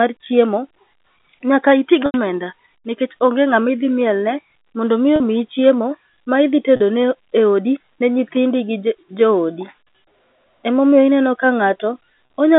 mar chiemo, nyaka iti gi omenda nikech onge ng'ama idhi mielne mondo mi omiyi chiemo ma idhi tedo ne oedi ne nyithindi ka ja joodi. Ema omiyo ineno ka ng'ato, onyalo